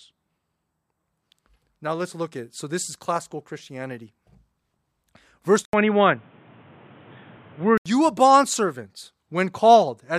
Now let's look at it. So this is classical Christianity. Verse 21 Were you a bondservant when called as